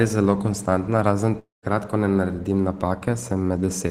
res zelo konstantna, razen takrat, ko ne naredim napake, sem med